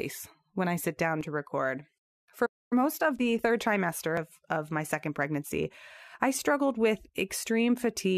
place when I sit down to record. For most of the third trimester of, of my second pregnancy, I struggled with extreme fatigue